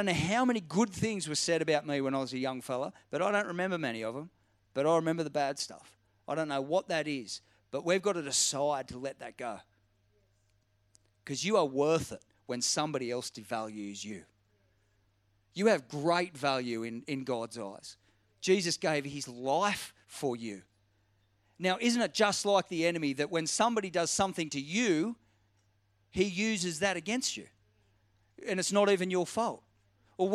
know how many good things were said about me when I was a young fella, but I don't remember many of them. But I remember the bad stuff. I don't know what that is, but we've got to decide to let that go. Because you are worth it when somebody else devalues you. You have great value in, in God's eyes. Jesus gave his life for you. Now, isn't it just like the enemy that when somebody does something to you, he uses that against you? And it's not even your fault. Or